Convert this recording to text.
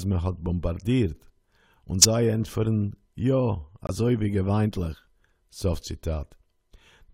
man hat bombardiert. Und sei entfern, ja, also wie geweintlich. Soft Zitat.